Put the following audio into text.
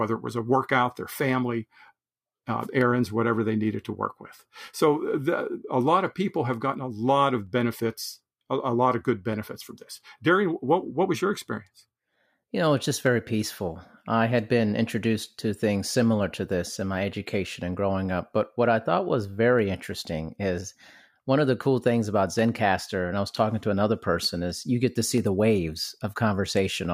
whether it was a workout, their family, uh, errands, whatever they needed to work with. So the, a lot of people have gotten a lot of benefits, a, a lot of good benefits from this. Darian, what, what was your experience? You know, it's just very peaceful. I had been introduced to things similar to this in my education and growing up, but what I thought was very interesting is one of the cool things about Zencastr, and I was talking to another person, is you get to see the waves of conversation